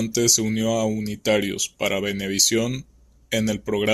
se unió a Unitarios para Venevisión en el programa